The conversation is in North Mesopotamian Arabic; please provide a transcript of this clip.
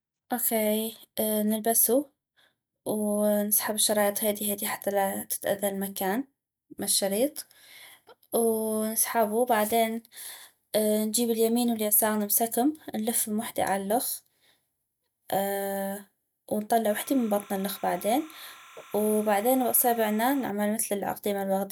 اوكي نلبسو ونسحب الشرايط هيدي هيدي حتى لا تتاذى المكان مال شريط ونسحبو وبعدين نجيب اليمين واليساغ نمسكم نلفم وحدي عل الخ ونطلع وحدي من بطن الخ بعدين وبعدين باصيبعنا نعمل مثل العقدي مال وغداي